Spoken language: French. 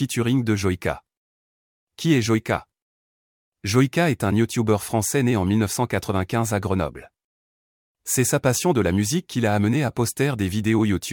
featurings de Joika. Qui est Joika Joika est un youtubeur français né en 1995 à Grenoble. C'est sa passion de la musique qui l'a amené à poster des vidéos YouTube.